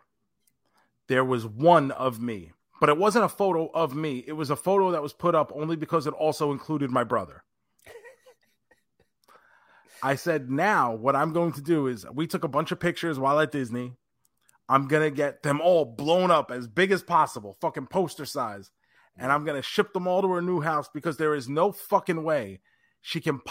There was one of me, but it wasn't a photo of me. It was a photo that was put up only because it also included my brother. I said, now what I'm going to do is we took a bunch of pictures while at Disney I'm gonna get them all blown up as big as possible, fucking poster size, and I'm gonna ship them all to her new house because there is no fucking way she can